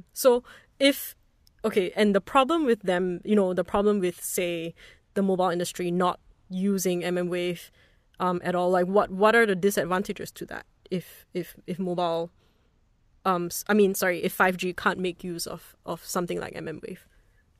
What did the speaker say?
So if okay, and the problem with them, you know, the problem with say the mobile industry not using mmWave um, at all, like what what are the disadvantages to that? If if if mobile, um, I mean, sorry, if five G can't make use of of something like mmWave.